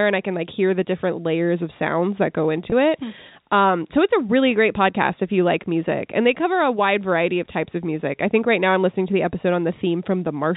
and I can like hear the different layers of sounds that go into it. Hmm. Um, so it's a really great podcast if you like music, and they cover a wide variety of types of music. I think right now I'm listening to the episode on the theme from The